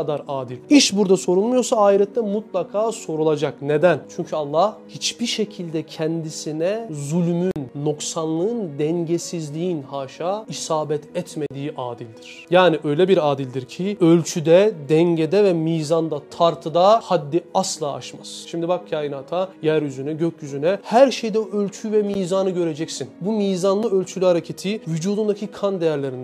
kadar adil. İş burada sorulmuyorsa ahirette mutlaka sorulacak. Neden? Çünkü Allah hiçbir şekilde kendisine zulmün, noksanlığın, dengesizliğin haşa isabet etmediği adildir. Yani öyle bir adildir ki ölçüde, dengede ve mizanda, tartıda haddi asla aşmaz. Şimdi bak kainata, yeryüzüne, gökyüzüne her şeyde ölçü ve mizanı göreceksin. Bu mizanlı ölçülü hareketi vücudundaki kan değerlerinden